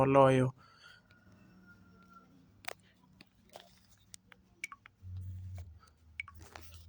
moloyo.